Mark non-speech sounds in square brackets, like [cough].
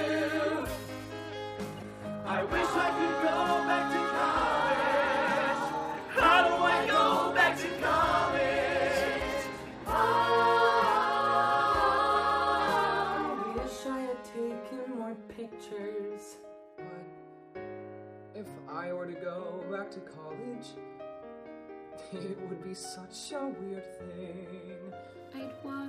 But if I were to go back to college, [laughs] it would be such a weird thing. I'd walk